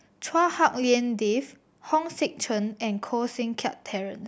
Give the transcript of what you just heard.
Chua Hak Lien Dave Hong Sek Chern and Koh Seng Kiat Terence